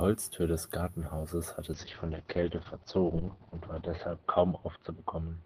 Holztür des Gartenhauses hatte sich von der Kälte verzogen und war deshalb kaum aufzubekommen.